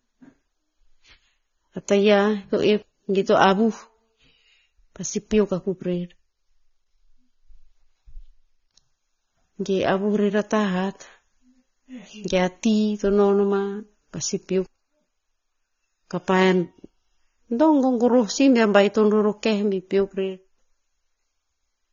a tayiah ito ep ge to avuh pasi peok akuk rer. Ge avuh rer a tah hat, ge a ti to no ma pasi peok. Kapa dong gogoroh si bear baiton ror o keh bi peok rer.